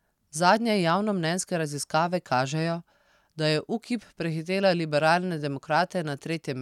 Zadnje javnomnenjske raziskave kažejo, da je Ukip prehitela liberalne demokrate na tretjem